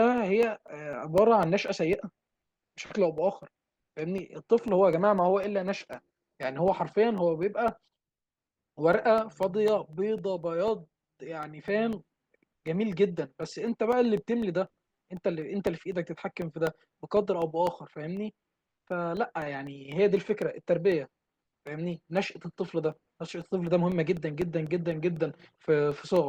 هي آه، عباره عن نشأة سيئه بشكل او باخر فاهمني الطفل هو يا جماعه ما هو الا نشأة يعني هو حرفيا هو بيبقى ورقه فاضيه بيضه بياض يعني فاهم جميل جدا بس انت بقى اللي بتملي ده انت اللي انت اللي في ايدك تتحكم في ده بقدر او باخر فاهمني فلا يعني هي دي الفكره التربيه فاهمني نشأة الطفل ده نشأة الطفل ده مهمه جدا جدا جدا جدا في في صغره